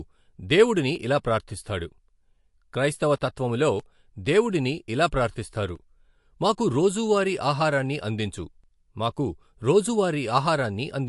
దేవుడుని ఇలా ప్రార్థిస్తాడు. క్రైస్తవ తత్వములో దేవుడుని ఇలా ప్రార్థిస్తారు, మాకు రోజువారి ఆహారాన్ని అందించు మాకు రోజువారి ఆహారాన్ని